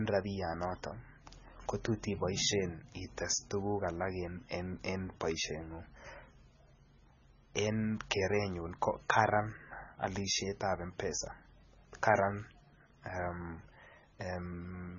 ako tot iboisien ites tuguk alak en boiseing'ung',en keenyun ko karan alisiet en